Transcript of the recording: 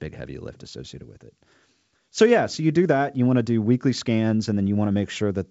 big heavy lift associated with it. So yeah, so you do that. You want to do weekly scans, and then you want to make sure that